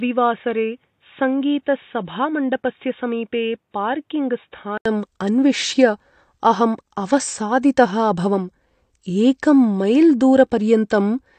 रविवासरे सङ्गीतसभामण्डपस्य समीपे पार्किङ्ग्स्थानम् अन्विष्य अहम् अवसादितः अभवम्, एकं मैल् दूरपर्यन्तं